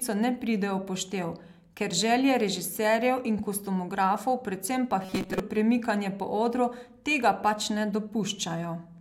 ne pridejo v poštev, ker želje režiserjev in kostumografov, predvsem pa hitro premikanje po odru tega pač ne dopuščajo.